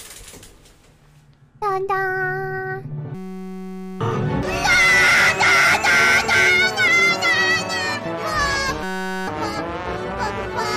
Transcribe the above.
だんだーん。